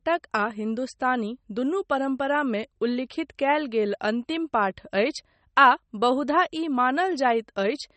आ हिन्दुस्तानी दुनू परम्परामे उल्ल्खित कयल गेल अन्तिम पाठ अछि आ बहुधा ई मानल जाइत अछि